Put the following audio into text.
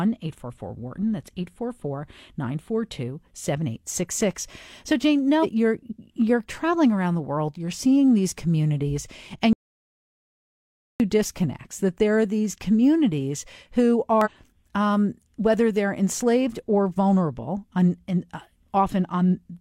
844 Wharton. That's 844 942 7866. So, Jane, knowing that you're you're traveling around the world, you're seeing these communities, and disconnects that there are these communities communities who are, um, whether they're enslaved or vulnerable, on, and uh, often on